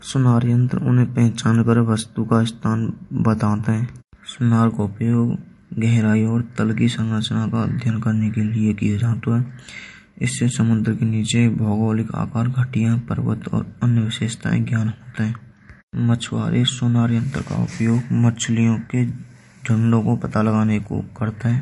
सुनार यंत्र उन्हे पहचान कर वस्तु का स्थान बतात है। सुनार को फिर गहराईयो और ताल की संरचना का अध्ययन करने के लिये कियो जातो है। इस से समुद्र के नीचे भौगोलिक आकार घाटिया पर्वत और अन्य विशेषतायें ज्ञात होते है। मछुवारे सुनार यंत्र का उपयोग मछलियो के झंडो को पता लगाने को करतो